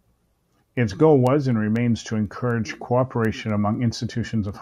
Its goal was and remains to encourage cooperation among institutions of